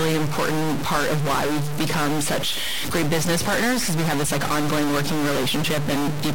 important part of why we've become such great business partners because we have this like ongoing working relationship and deep